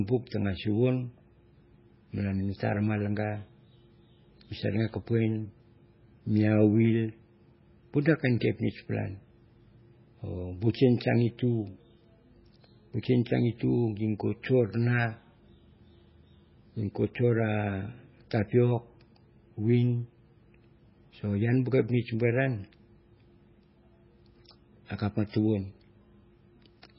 Malaga ser nue kudion, mi awhell. bu kapnitch palan or bu kinkange tu, ge go ku- ur ka, kur tariok win, so yan bu kapnitch ber an akap ma tukun.